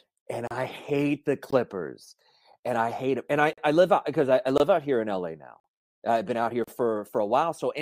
And I hate the Clippers. And I hate them. And I, I live out because I, I live out here in LA now. I've been out here for for a while. So